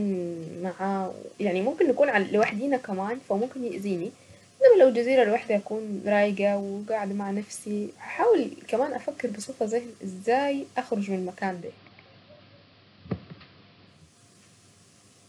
اكون معاه يعني ممكن نكون لوحدينا كمان فممكن يأذيني انما لو الجزيرة لوحدي اكون رايقة وقاعدة مع نفسي احاول كمان افكر بصفاء ازاي اخرج.